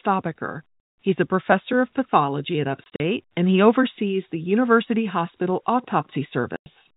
Stoppacher. He's a professor of pathology at Upstate, and he oversees the University Hospital Autopsy Service.